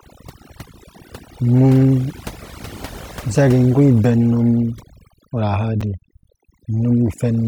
Mum mĩ saki gũ iben num urhahadi mun ku fɛnum